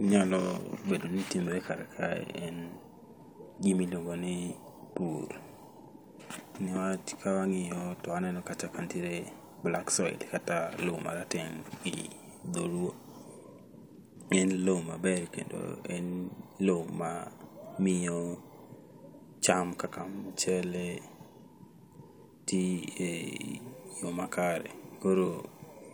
nyalo betni timore ka en ni gima iluongo ni pur niwach ka wangiyo to waneo kata ka nitie black soil kata loo marateng gi dholuo. En loo maber kendo en loo mamiyo cham kaka mchele tii e yoo makare. Koro